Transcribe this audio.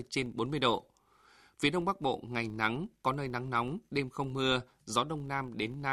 trên 40 độ. Phía Đông Bắc Bộ ngày nắng, có nơi nắng nóng, đêm không mưa, gió Đông Nam đến Nam